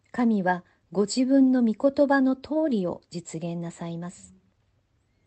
神はご自分の御言葉の通りを実現なさいます。